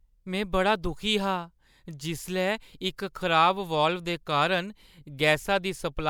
में बड़ा दुखी हा जिसलै इक खराब वाल्व दे कारण गैसा दी सप्लाई